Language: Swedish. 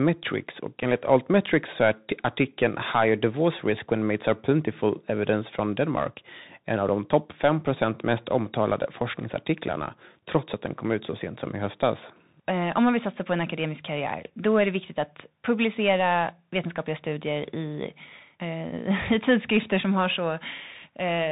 altmetrics och enligt altmetrics så är artikeln Higher divorce risk when mates are plentiful evidence from Denmark en av de topp 5 mest omtalade forskningsartiklarna trots att den kom ut så sent som i höstas eh, om man vill satsa på en akademisk karriär, då är det viktigt att publicera vetenskapliga studier i, eh, i tidskrifter som har så, eh,